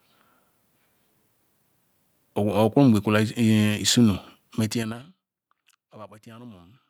isinu nmakpefiya rumum